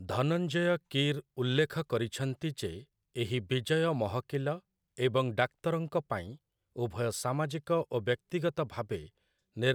ଧନଞ୍ଜୟ କୀର୍ ଉଲ୍ଲେଖ କରିଛନ୍ତି ଯେ ଏହି ବିଜୟ ମହକିଲ ଏବଂ ଡାକ୍ତରଙ୍କ ପାଇଁ, ଉଭୟ ସାମାଜିକ ଓ ବ୍ୟକ୍ତିଗତ ଭାବେ,